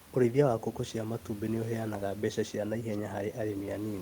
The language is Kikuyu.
ũrĩithia wa ngũkũ cia matumbĩ nĩũheanaga mbeca cia naihenya harĩ arĩmi anini